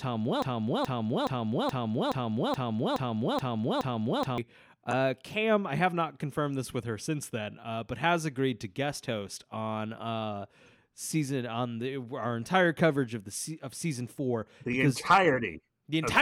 three. Uh, Cam, I have not confirmed this with her since then, uh, but has agreed to guest host on uh, season on the, our entire coverage of the of season four. The entirety the